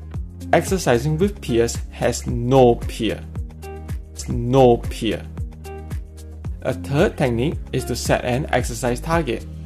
Exercising with peers has no peer. A third technique is to set an exercise target